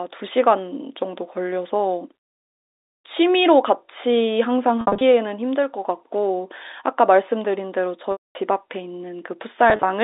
두시간 정도 걸려서 취미로 같이 항상 하기에는 힘들 것 같고 아까 말씀드린 대로 저희 집 앞에 있는 그 풋살장을